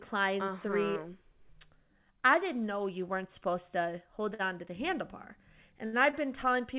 incline uh-huh. 3 I didn't know you weren't supposed to hold on to the handlebar. And I've been telling people